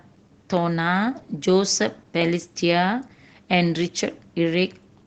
Hartono Joseph Balestier and Richard Eric